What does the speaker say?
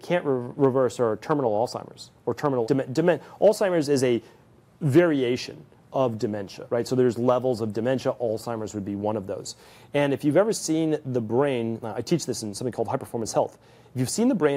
can't re reverse are terminal Alzheimer's or terminal dementia. Alzheimer's is a variation of dementia, right? So there's levels of dementia. Alzheimer's would be one of those. And if you've ever seen the brain, I teach this in something called high performance health. If you've seen the brain